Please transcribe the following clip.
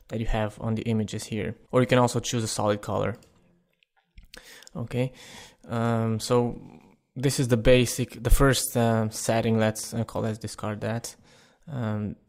that you have on the images here or you can also choose a solid color Okay, um, so this is the basic, the first uh, setting, let's uh, call, let's discard that. Um,